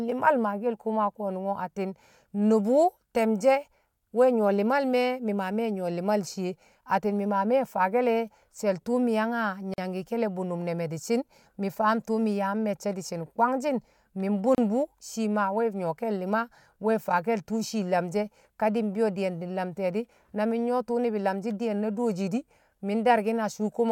li̱mal maake̱l koma ko̱ atti̱n nṵbṵ te̱mshe̱ we̱ nyṵwo̱ li̱mal me̱, mi̱ me̱ nyṵwo̱ li̱mal shiye atti̱n mi̱ me̱ faake̱ le̱ she̱l twṵ mi yang a nyangki̱ ke̱ ke̱ bṵnṵm ne̱ me̱ di̱shi̱m mi faam tṵṵ mi̱ yaam me̱cce̱ di̱shi̱n kwangshi̱n mi̱ mbṵn bṵ shi̱ ma we̱ nyṵwo̱ke̱l li̱ma we faake̱l tṵṵ shii lamshi e̱ ka di̱ bi̱yo̱ di̱ye̱n di̱ mlam te̱e̱di̱ na mi nyṵwo tṵṵ ni̱bi̱ lamshi̱ di̱ye̱n na dooshi e̱ di̱ mi̱ ndarki̱n a sṵṵ koma